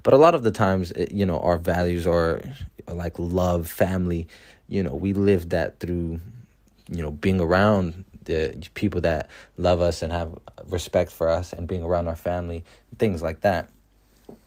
but a lot of the times you know our values are like love family you know we live that through you know being around the people that love us and have respect for us and being around our family things like that